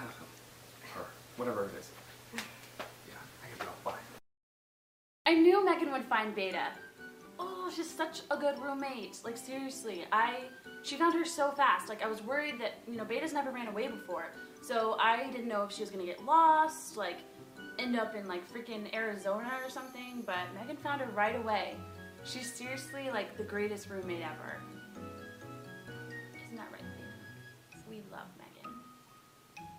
have him. Her. Whatever it is. I knew Meghan would find Beta. Oh, she's such a good roommate. Like seriously, I she found her so fast. Like I was worried that, you know, Beta's never ran away before. So I didn't know if she was gonna get lost, like end up in like freaking Arizona or something, but Meghan found her right away. She's seriously like the greatest roommate ever. Isn't that right, Beta? We love Meghan.